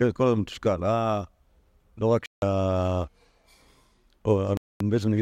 כן, כל הזמן תשקל. אה, לא רק שה... או בעצם נגיד